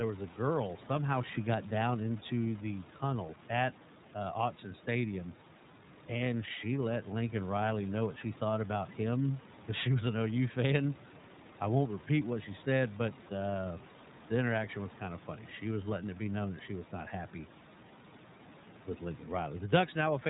There was a girl somehow she got down into the tunnel at uh, Autzen Stadium, and she let Lincoln Riley know what she thought about him because she was an OU fan. I won't repeat what she said, but uh, the interaction was kind of funny. She was letting it be known that she was not happy with Lincoln Riley. The Ducks now will